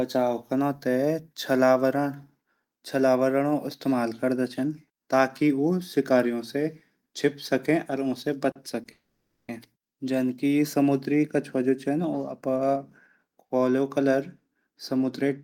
बचाव कन तै छलावरण इस्तेमाल करदा छन। ताकी ऊ शिकारियों से छिप सकदा छन। बच सकदा छन। जनकी समुद्री कछुआ जू छन होलो कलर समुद्री